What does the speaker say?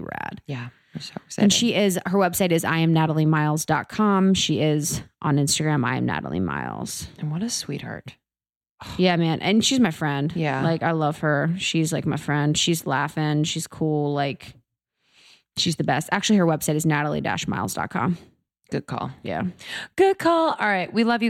rad. Yeah so and she is, her website is I am miles.com She is on Instagram, I am Natalie Miles. And what a sweetheart. Yeah, man. And she's my friend. Yeah. Like, I love her. She's like my friend. She's laughing. She's cool. Like, she's the best. Actually, her website is natalie miles.com. Good call. Yeah. Good call. All right. We love you